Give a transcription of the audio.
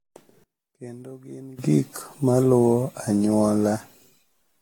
Kendo gin gik ma luwo anyuola.